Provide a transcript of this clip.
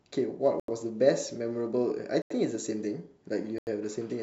K what was the best memorable I think it's the same thing like you have the same thing